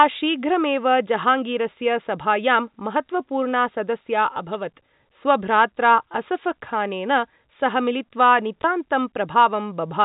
शीघ्रमेव जहाङ्गीरस्य सभायां महत्त्वपूर्णा सदस्या अभवत्, स्वभ्रात्रा असफ़खानेन सह मिलित्वा नितान्तं प्रभावं बभार।